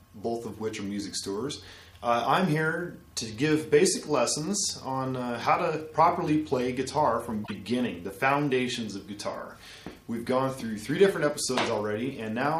both of which are music stores. Uh, I'm here to give basic lessons on uh, how to properly play guitar from beginning, the foundations of guitar. We've gone through three different episodes already, and now